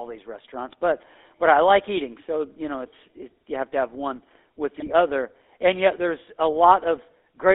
these restaurants, but but I like eating, so you know it's it, you have to have one with the other. And yet there's a lot of great